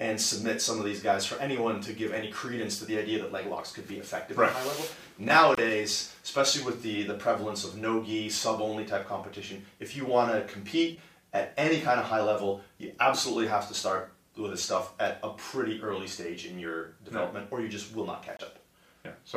and submit some of these guys for anyone to give any credence to the idea that leg locks could be effective right. at high level. Nowadays, especially with the, the prevalence of no-gi, sub-only type competition, if you want to compete at any kind of high level, you absolutely have to start with this stuff at a pretty early stage in your development, yeah. or you just will not catch up. Yeah.